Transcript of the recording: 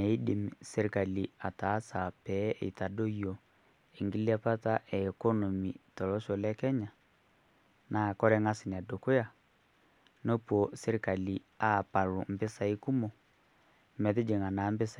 neidim sirkali ataasa pee eitadoyuo enkilepata e economy to losho le Kenya naa kore ng'as ne dukuya nopuo sirkali aapalu mpisai kumok metijing'a naa mpisai